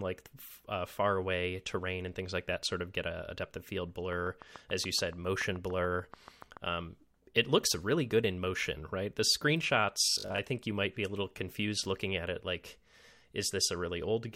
like uh, far away terrain and things like that, sort of get a, a depth of field blur, as you said, motion blur. Um, it looks really good in motion, right? The screenshots, I think you might be a little confused looking at it, like, is this a really old